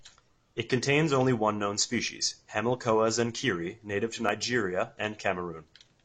It contains only one known species, Hamilcoa zenkeri, native to Nigeria and Cameroon.